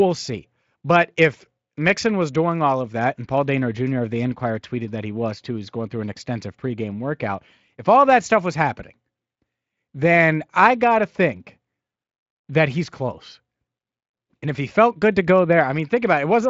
we'll see. But if Mixon was doing all of that, and Paul Dehner Jr. of the Enquirer tweeted that he was too. He's going through an extensive pregame workout. If all that stuff was happening, then I gotta think that he's close. And if he felt good to go there, I mean, think about it. It wasn't